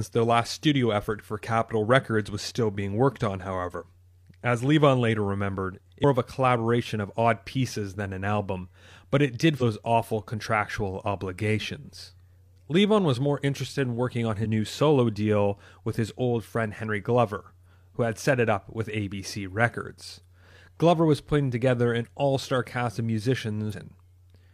their last studio effort for Capitol Records, was still being worked on, however. As Levon later remembered, of a collaboration of odd pieces than an album, but it did those awful contractual obligations. Levon was more interested in working on new solo deal with his old friend Henry Glover, who had set it up with ABC Records. Glover was putting together an all star cast of musicians horizon.